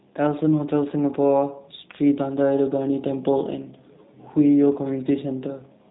Allson Hotel Singapore Sri Thendayuthapani Temple and Hwi Yoh Community Centre